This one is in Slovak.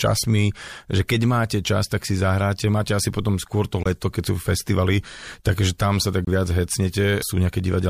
časmi, že keď máte čas, tak si zahráte, máte asi potom skôr to leto, keď sú festivaly, takže tam sa tak viac hecnete, sú nejaké divadelné